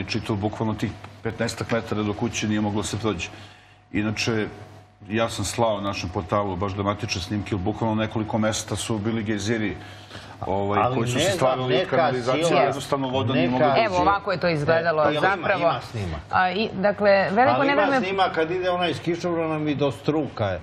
i čitao bukvalno tih 15 metara do kuće nije moglo se prođe. Inače, ja sam slao našem portalu baš dramatične snimke, bukvalno nekoliko mesta su bili gejziri ovaj, ali koji su se stvarali jednostavno voda ne mogla Evo, ovako je to izgledalo e, zapravo. Ima, snima. A, i, dakle, veliko nevreme... ima snima kad ide ona iz kišobranom i do struka.